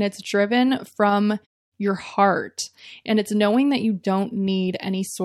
it's driven from your heart. And it's knowing that you don't need any sort